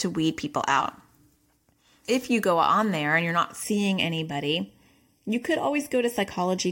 to weed people out. If you go on there and you're not seeing anybody, you could always go to